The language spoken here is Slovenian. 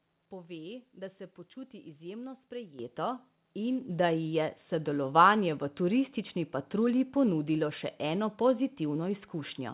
Pove, da se počuti izjemno sprejeto in da ji je sodelovanje v Turistični patrulji ponudilo še eno pozitivno izkušnjo.